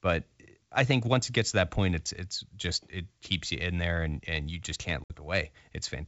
But I think once it gets to that point, it's it's just it keeps you in there and, and you just can't look away. It's